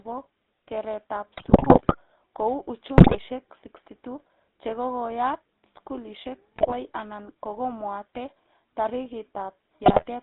chebo keretab skuk kou uchumishek 62 chekokoyat skulishek kway anan kokomwate tarikitab yatetab